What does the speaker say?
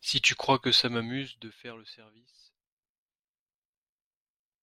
Si tu crois que ça m’amuse de faire le service…